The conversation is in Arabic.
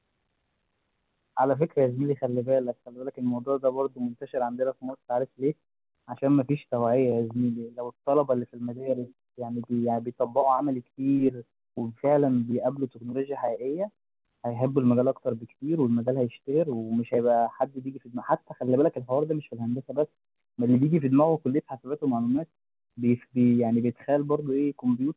على فكرة يا زميلي خلي بالك خلي بالك الموضوع ده برضو منتشر عندنا في مصر عارف ليه؟ عشان مفيش توعية يا زميلي لو الطلبة اللي في المدارس يعني, بي يعني بيطبقوا عمل كتير وفعلا بيقابلوا تكنولوجيا حقيقية هيحبوا المجال أكتر بكتير والمجال هيشتهر ومش هيبقى حد بيجي في دماغه حتى خلي بالك الحوار ده مش في الهندسة بس ما اللي بيجي في دماغه كلية حاسبات ومعلومات بي بي- يعني بيتخيل برضو إيه كمبيوتر